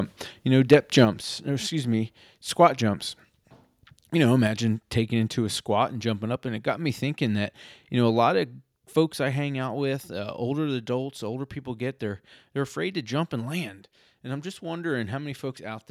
You know, depth jumps. excuse me, squat jumps you know, imagine taking into a squat and jumping up. And it got me thinking that, you know, a lot of folks I hang out with, uh, older adults, older people get, they're they're afraid to jump and land. And I'm just wondering how many folks out